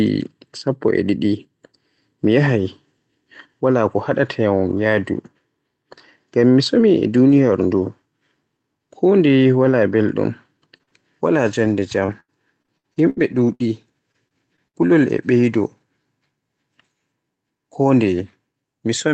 sappo e ɗiɗi mi yahaay, wala ko haɗaata yam yahaadu, ngam mi somi e duniyaaru ndu, kon deye wala belɗum, wala jonnde jam, yimɓe ɗuɗi, gulol e ɓeydo, kondeye mi somi.